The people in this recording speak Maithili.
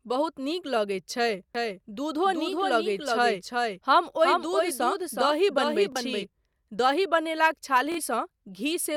बहुत नीक लगैत छै, दूधो नीक लगैत छै, हम ओहि दूधसँ दही बनबैत छी, दही बनेलाक छालीसँ घी